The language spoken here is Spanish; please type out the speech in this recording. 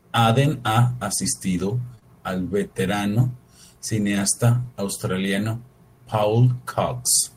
Aden ha asistido al veterano cineasta australiano Paul Cox.